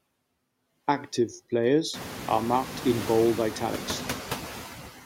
Active players are marked in bold italics.